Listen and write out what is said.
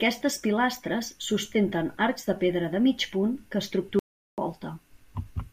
Aquestes pilastres sustenten arcs de pedra de mig punt que estructuren volta.